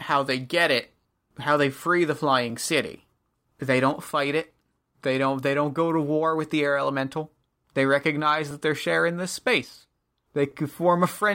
how they get it, how they free the flying city they don't fight it. They don't they don't go to war with the air elemental. They recognize that they're sharing this space. They form a